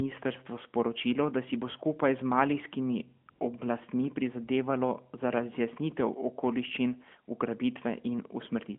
ministrstvo sporočilo, da si bo skupaj z malijskimi oblastmi prizadevalo za razjasnitev okoliščin ugrabitve in usmrtitve.